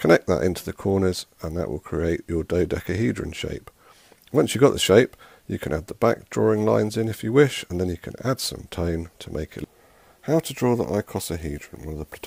connect that into the corners, and that will create your dodecahedron shape. Once you've got the shape, you can add the back drawing lines in if you wish, and then you can add some tone to make it. How to draw the icosahedron, one of the